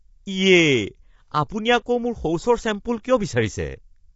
ইয়ে। আপুনি আকৌ মোৰ শৌচৰ ছেম্পল কিয় বিচাৰিছে?